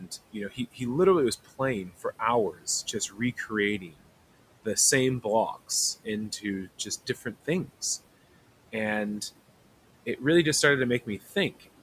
you know, he, he literally was playing for hours, just recreating the same blocks into just different things. And it really just started to make me think.